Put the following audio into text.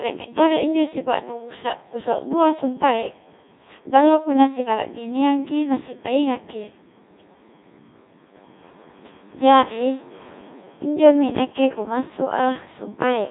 rie mentodo injo sipa' nu ku sa'-ku sobbua sumpae ballo punna sikalabineang ki na si pangai ki, jari injomi nakke ku massu a sumpae,